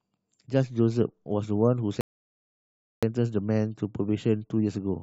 Judge Joseph was the one who sentenced the man to probation two years ago